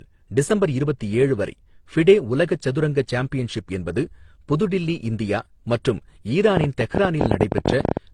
December இருபத்து ஏழு வரை ஃபிடே உலக சதுரங்க சாம்பியன்ஷிப் என்பது புது தில்லி, இந்தியா மற்றும் ஈரானின் தெஹ்ரானில் நடைபெற்ற